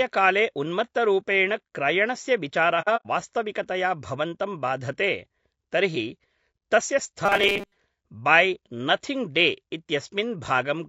विक्रयकाले उन्मत्तरूपेण क्रयणस्य विचारः वास्तविकतया भवन्तं बाधते तर्हि तस्य स्थाने 'बै नथिङ्ग् डे' इत्यस्मिन् भागं